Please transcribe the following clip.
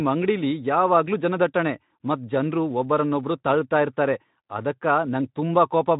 ನಿಮ್ ಅಂಗ್ಡಿಲಿ ಯಾವಾಗ್ಲೂ ಜನದಟ್ಟಣೆ ಮತ್ ಜನ್ರು ಒಬ್ಬರನ್ನೊಬ್ರು ತಳ್ತಾ ಇರ್ತಾರೆ ಅದಕ್ಕ ನಂಗ್ ತುಂಬಾ ಕೋಪ